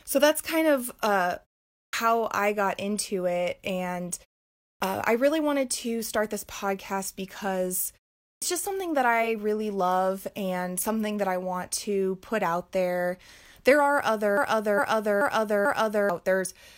so that's kind of uh how I got into it. And uh, I really wanted to start this podcast because it's just something that I really love and something that I want to put out there. There are other about, there's,